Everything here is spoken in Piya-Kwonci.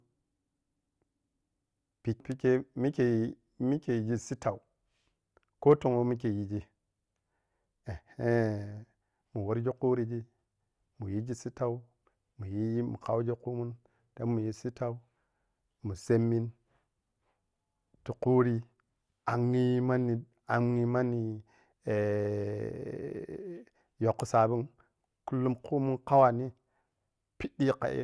Pik-pikhe mikhe. mikhe yizi sitau kotongho mikhe yizi ehh eh. muwarji khurigi muyizi sittau mun seminti khuri anghi manni, anghi manni ehh-yakho sabi kullum khumun kawani piɓɓe